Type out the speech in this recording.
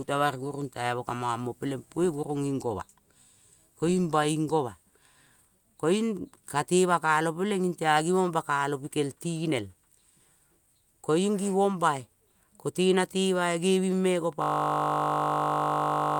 taimo ka momo pve guruging goma koing boing goma koing boing goma koing kate bakalo pikel tinel koing gibong boi. Ko tenate boi gebing me goma